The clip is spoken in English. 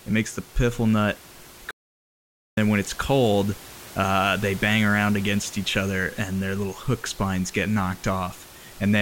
it makes the piffle nut then when it's cold, uh, they bang around against each other and their little hook spines get knocked off. And